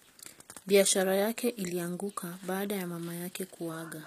biashara yake ilianguka baada ya mama yake kuaga